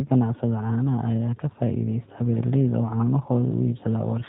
ganacsada caanaha ayaa ka faa�iidaysta beeralayda oo caanahooda u iibsada warshado.